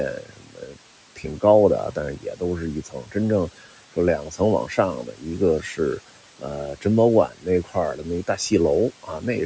什么。挺高的，但是也都是一层。真正说两层往上的，一个是呃珍宝馆那块的那个大戏楼啊，那